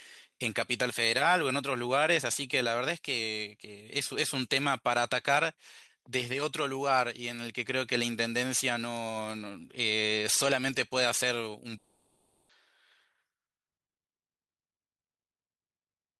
en Capital Federal o en otros lugares, así que la verdad es que, que es, es un tema para atacar desde otro lugar y en el que creo que la intendencia no, no, eh, solamente puede hacer un